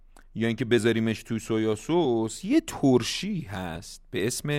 یا اینکه بذاریمش توی سویا سس یه ترشی هست به اسم